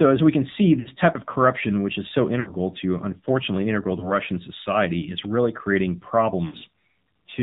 as we can see, this type of corruption, which is so integral to, unfortunately, integral to Russian society, is really creating problems